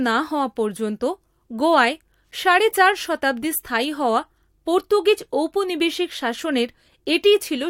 না হওয়া পর্যন্ত গোয়ায় সাড়ে চার শতাব্দী স্থায়ী হওয়া পর্তুগিজ ঔপনিবেশিক শাসনের এটি ছিল